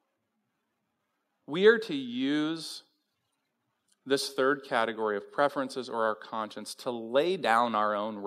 We are to use this third category of preferences or our conscience to lay down our own